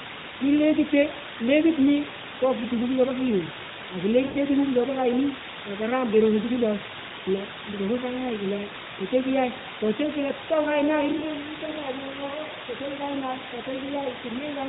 kulekute kulekut nyi ngo tukuku chopo kiror akulekutech tukuku chopo kayini akaram kerosoi tukun cho lo kowo kayai wolai kochogh kuyai tochogh kugh la taw kayna iruponyi itepanyi asuyech lo ooh kochogh kayna kochogh kuyay kone nyakomi